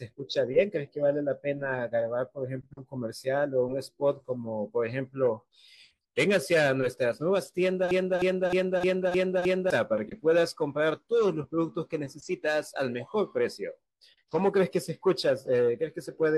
escucha bien? ¿Crees que vale la pena grabar, por ejemplo, un comercial o un spot como, por ejemplo, Ven hacia nuestras nuevas tiendas, casa para que puedas comprar todos los productos que necesitas al mejor precio. ¿Cómo crees que se escucha? Eh, ¿Crees que se puede